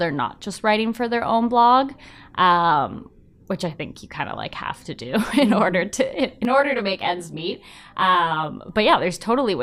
they're not just writing for their own blog. Um, which I think you kind of like have to do in mm-hmm. order to in order to make ends meet. Um, but yeah, there's totally